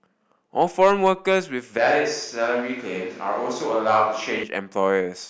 all foreign workers with valid salary claims are also allowed to change employers